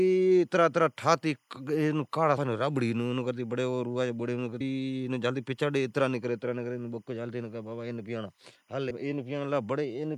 گاڑتین اترا اترا بٹکی برھوڑی پلی ہے رابڑی روا جا بڑا ناکھتی ڈیئی پچڑ۔ این پیاڑلا، بڑی این